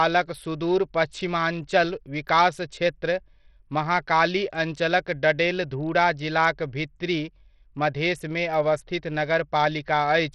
नेपालक सुदूर पच्छिमाञ्चल विकास क्षेत्र महाकाली अञ्चलक डडेलधुरा जिलाक भित्री मधेसमे अवस्थित नगरपालिका अछि।